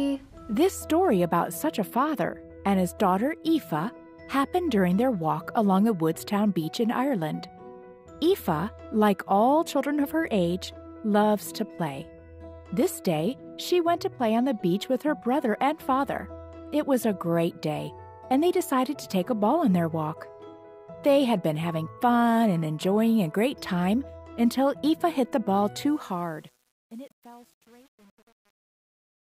you! This story about such a father and his daughter Aoife happened during their walk along a Woodstown beach in Ireland. Aoife, like all children of her age, loves to play. This day, she went to play on the beach with her brother and father. It was a great day, and they decided to take a ball on their walk. They had been having fun and enjoying a great time until Aoife hit the ball too hard, and it fell straight into the water.